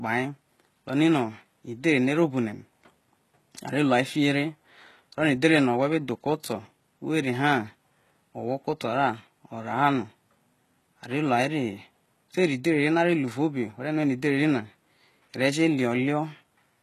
no evao obe. Are lua ererue we the ri dhere ri no are lu evao obe were rue no idhere re ri na ere̱